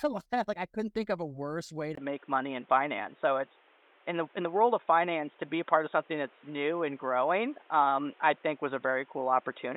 like I couldn't think of a worse way to make money in finance. So it's in the in the world of finance to be a part of something that's new and growing, um, I think was a very cool opportunity.